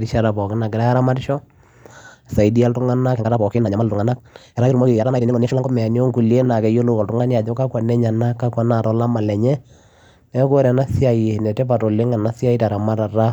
erishata pookin nagirai aaramatisho isaidia iltung'anak enkata pookin nanyamal iltung'anak, etaa ketumoki etaa naai tenelo neshula ngomiani onkulie naa keyiolou oltung'ani ajo kakwa inenyenak kakwa naata olama lenye, neeku ore ena siai enetipat oleng' ena siai teramatare